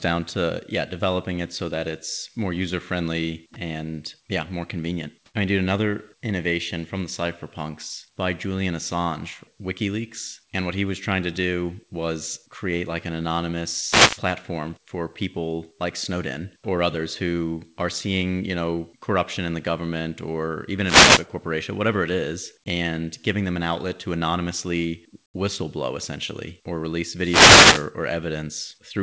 down to, yeah, developing it so that it's more user friendly and, yeah, more convenient. I did another innovation from the cypherpunks by Julian Assange, WikiLeaks. And what he was trying to do was create like an anonymous platform for people like Snowden or others who are seeing, you know, corruption in the government or even in private corporation, whatever it is, and giving them an outlet to anonymously whistleblow essentially or release videos or, or evidence through